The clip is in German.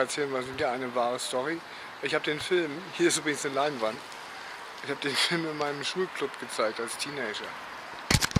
erzählen, weil es wieder eine wahre Story. Ich habe den Film, hier ist übrigens eine Leinwand, ich habe den Film in meinem Schulclub gezeigt als Teenager.